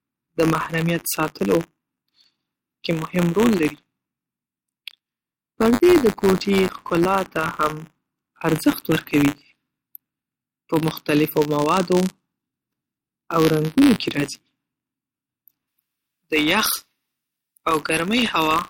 د محرمیت ساتلو کې مهم رول لري. پردې د کوټې ښکلا ته هم ارزښت ورکوي. په مختلفو موادو او رنګونو کې راځي. د یخ او ګرمې هوا